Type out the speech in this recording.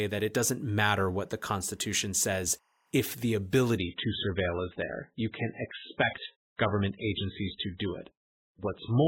that it doesn't matter what the Constitution says if the ability to surveil is there. You can expect government agencies to do it. What's